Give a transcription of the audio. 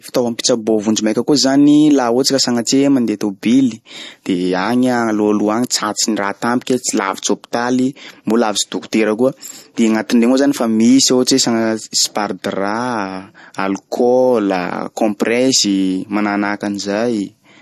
Fitaovam-pitsaboa vonjimaiky koa zany laha ohatsy ka sagnatria iha mandeha tôbily de agny alohaloha agny tratsin-draha tampoky iha tsy lavitsy hôpitaly mbo lavitsy dokotera koa de agnatin'regny ao zany fa misy ohatsy hoe sagna- sparadrap, alcool a, compressy manahanahaka an'zay.